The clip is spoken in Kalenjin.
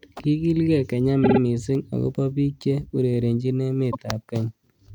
Kikilkei Kenya missing akobo bik che urerenjin emet ab Kenya.